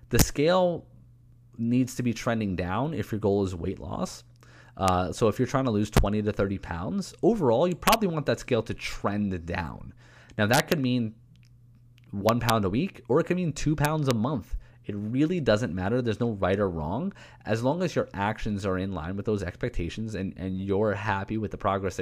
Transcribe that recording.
the scale needs to be trending down if your goal is weight loss. Uh, so if you're trying to lose 20 to 30 pounds, overall, you probably want that scale to trend down. Now, that could mean one pound a week or it could mean two pounds a month. It really doesn't matter. There's no right or wrong. As long as your actions are in line with those expectations and, and you're happy with the progress that